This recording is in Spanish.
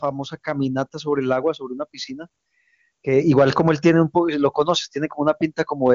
famosa caminata sobre el agua, sobre una piscina, que igual como él tiene un poco, lo conoces, tiene como una pinta como